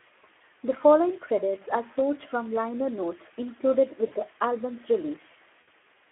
The following credits are sourced from liner notes included with the album's release.